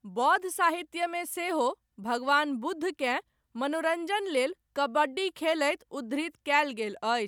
बौद्ध साहित्यमे सेहो, भगवान बुद्धकेँ, मनोरञ्जन लेल, कबड्डी खेलैत उद्धृत कयल गेल अछि।